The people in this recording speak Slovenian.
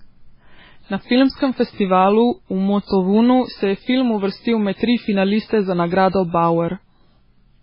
Na filmskem festivalu v Motovunu se je film uvrstil med tri finaliste za nagrado bauer.